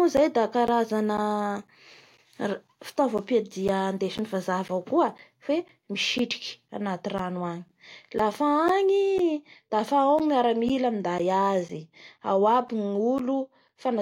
moa zay da karazana ra-fitaovampiadia ny vazaha avao koa fe misitriky anaty rano ao angy lafa agny i dafa ao ny miaramila minday anazy, aoa by ny olo fa